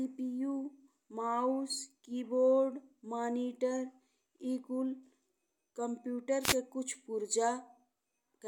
CPU, mouse, keyboard, monitor ए कुल computer के कुछ पुर्जा के